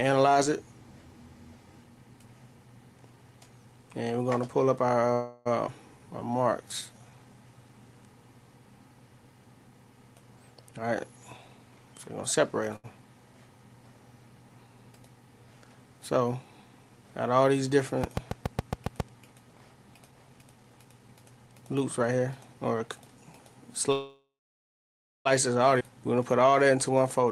analyze it. And we're going to pull up our, our marks. Alright. So we're going to separate them. So, got all these different loops right here, or slices of audio. We're going to put all that into one folder.